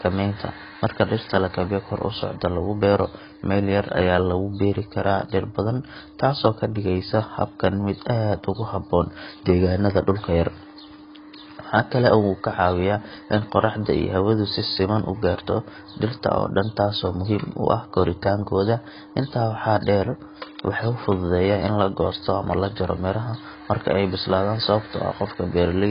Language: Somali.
xakamaynta. Marka dhirta lakabyo kor u socda lagu beero, meel yar ayaa lagu beeri karaa dhir badan, taasoo ka dhigaysa habkan mid aad ugu habboon deegaanada dhulka yar. Waxa kale oo uu ka caawiyaa in qorraxda iyo hawadu si siman u gaarto dhirta oo dhan taasoo muhiim u ah koritaankooda. Intaas waxaa dheer, wuxuu fududeeyaa in la goosto ama la jaro miraha marka ay bislaadaan sababtoo ah qofka beeraleyda